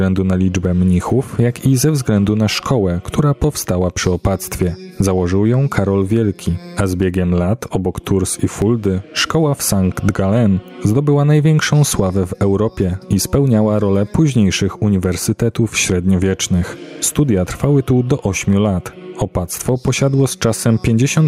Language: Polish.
względu na liczbę mnichów, jak i ze względu na szkołę, która powstała przy opactwie. Założył ją Karol Wielki, a z biegiem lat, obok Tours i Fuldy, szkoła w Sankt Gallen zdobyła największą sławę w Europie i spełniała rolę późniejszych uniwersytetów średniowiecznych. Studia trwały tu do 8 lat. Opactwo posiadło z czasem 54